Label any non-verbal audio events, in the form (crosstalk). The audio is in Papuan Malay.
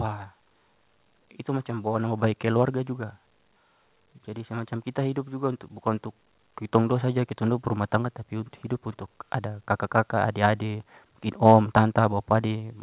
(hesitation) itu macam bawa nama baik keluarga juga. Jadi semacam kita hidup juga untuk- bukan untuk kitong dua saja kitong dua pu rumah tangga tapi hidup untuk ada kaka-kaka, ade-ade, mungkin om, tanta, bapa ade,